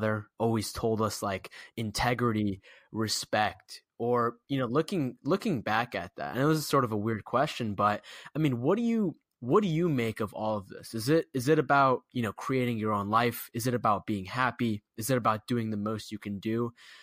always told us like integrity respect or you know looking looking back at that and it was sort of a weird question but i mean what do you what do you make of all of this is it is it about you know creating your own life is it about being happy is it about doing the most you can do